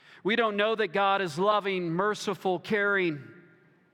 We don't know that God is loving, merciful, caring.